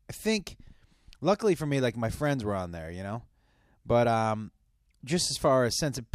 I think, luckily for me, like my friends were on there, you know, but um, just as far as